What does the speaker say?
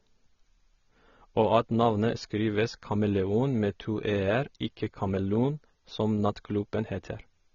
Og at navnet skrives kameleon - med to e-er - ikke "Kamelon", som nattklubben heter.